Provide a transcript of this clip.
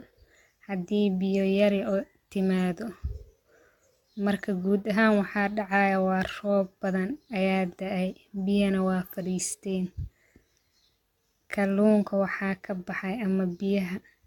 hadii biyo yari timaado, marka gud ahan waxaa dacayo waa roobadhan aya daay, biyana wey faristen, kalunka waxaa ka baxay ama biyaha